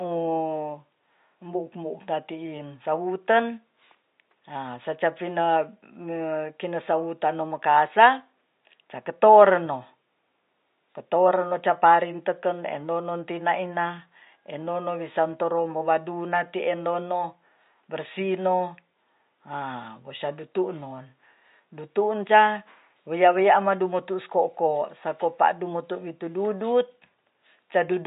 buk-buk nati'in sawuten a saca pina mekenesawutano makasa cakotoreno- capari teken enu nun tina ina enunu wisantoru mobadunati endono bersino a wisiadutuno dutunca wia-wiama dumutuosko ko sako pa'du mutu bitududut